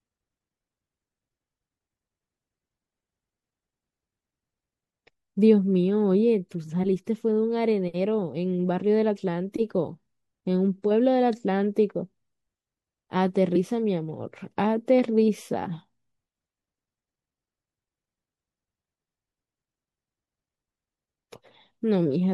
Dios mío, oye, tú saliste fue de un arenero en un barrio del Atlántico, en un pueblo del Atlántico. Aterriza, mi amor, aterriza. No, mija,